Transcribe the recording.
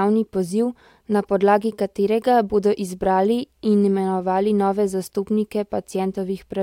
javni poziv, na podlagi katerega bodo izbrali in imenovali nove zastopnike pacientovih